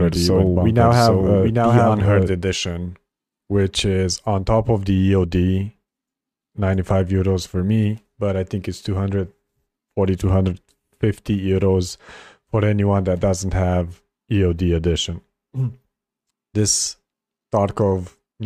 community went bonkers. So we now have uh, the Unheard edition, which is on top of the EOD, 95 euros for me, but I think it's 200 4250 euros for anyone that doesn't have EOD edition. Mm. This Tarkov